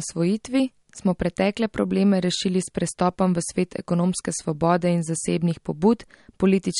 osamosvojitvi smo pretekle probleme rešili s prestopom v svet ekonomske svobode in zasebnih pobud, političnega